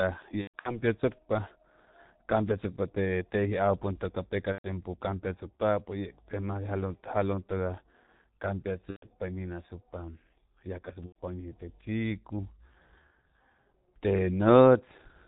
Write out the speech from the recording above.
yec campiatsocpa campiatsocpa teji apuyong ca peca tiempo campiatsocpapo yec te mas te jalong togay campiatsocpa mingasucpa tsacucupa puy ñuji te chicu te gats